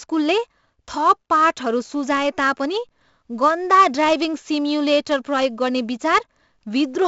स्कुलले थप पाठहरू सुझाए तापनि गन्दा ड्राइभिङ सिम्युलेटर प्रयोग गर्ने विचार